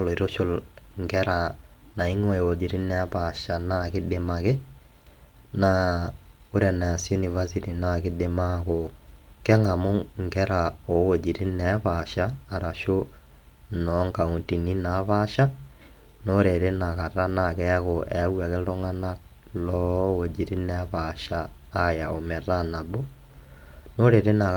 loitushul inkera naingwaa iwuejitin neepaasha naa kidim ake naa ore enaas university naa kidim aaku kengamu inkera owuejitin neepaasha arashu inoo nkauntini naapasha naa ore tina kata keaku eyawuaki iltunganak lowuejitin neepaasha ayau metaa nabo . Naa ore tinakata